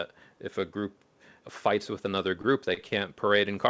if a group fights with another group, they can't parade in